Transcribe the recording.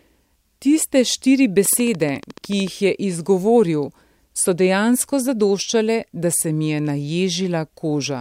Tiste štiri besede, ki jih je izgovoril, so dejansko zadoščale, da se mi je naježila koža.